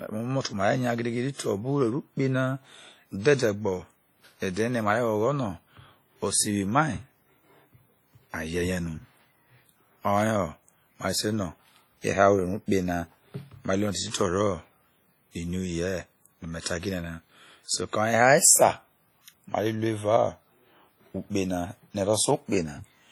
omomo to ma re nya gidi gidi re te obo urere ukpe na udho ede gbo ede ene mare ghogho no osiwi mai a ye ye no oye ho mare se na eha utero ukpe na mare lu no o te ti to ori new year oye me ta gine na koya ho eha esa ma lu evao ukpe na no ede ososuo